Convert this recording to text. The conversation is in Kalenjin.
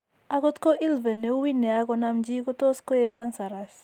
Akot ko ILVEN ne uui nia konam chi kotos koek cancerous